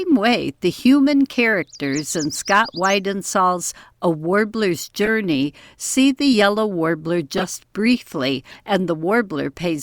way, the human characters in Scott Weidensaul's A Warbler's Journey see the yellow warbler just briefly, and the warbler pays